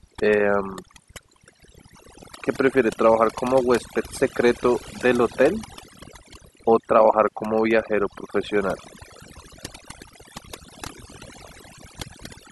Em, ¿qué prefiere, trabajar como huésped secreto del hotel o trabajar como viajero profesional?